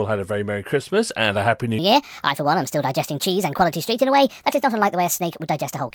all had a very Merry Christmas and a Happy New Year. I, for one, am still digesting cheese and Quality Street in a way that is not unlike the way a snake would digest a whole